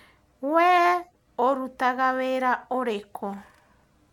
Wee ũrutaga wĩra ũrĩkũ?